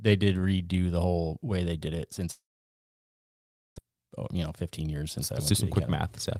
they did redo the whole way they did it since oh, you know 15 years since I Let's went. Let's do some quick academy. math, Seth.